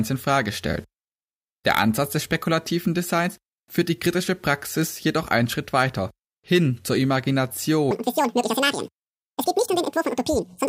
in Frage stellt. Der Ansatz des spekulativen Designs führt die kritische Praxis jedoch einen Schritt weiter, hin zur Imagination und Vision möglicher Szenarien. Es geht nicht um den Entwurf von Utopien, sondern